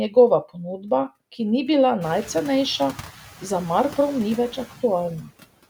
njegova ponudba, ki ni bila najcenejša, za Marprom ni več aktualna.